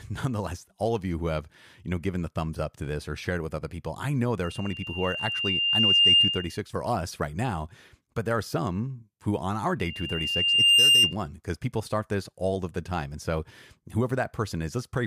nonetheless, all of you who have, you know, given the thumbs up to this or shared it with other people, I know there are so many people who are actually, I know it's day 236 for us right now, but there are some who on our day 236, it's their day one because people start this all of the time. And so, whoever that person is, let's pray